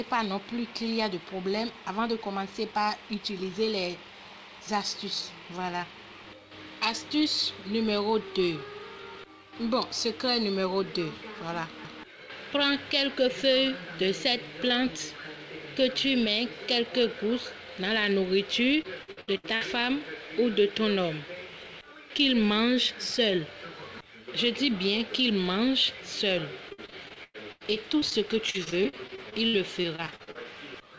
pas non plus qu'il y a de problème avant de commencer par utiliser les astuces. Voilà. Astuce numéro 2. Bon, secret numéro 2. Voilà. Prends quelques feuilles de cette plante que tu mets quelques gousses dans la nourriture de ta femme ou de ton homme. Qu'il mange seul. Je dis bien qu'il mange seul. Et tout ce que tu veux, il le fera.